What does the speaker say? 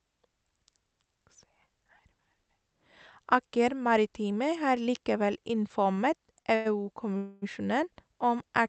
Aker Maritime har likevel informert EU-kommisjonen om